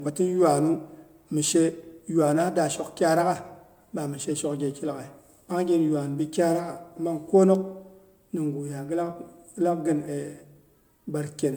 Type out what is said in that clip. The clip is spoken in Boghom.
ko tin yuanu mishe yauna da shok kyarakgha ba mi shen shok ghekiaghai. Pangnyin yuan bi kyarakgha mang kwonok nimguya gɨlak nim bar kyensa